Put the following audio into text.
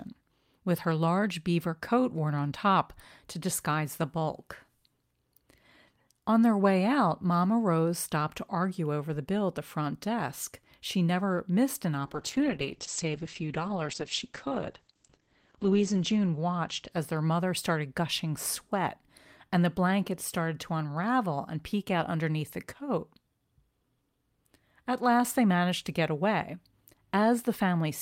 with her large beaver coat worn on top to disguise the bulk. On their way out, Mama Rose stopped to argue over the bill at the front desk. She never missed an opportunity to save a few dollars if she could. Louise and June watched as their mother started gushing sweat and the blankets started to unravel and peek out underneath the coat. At last, they managed to get away. As the family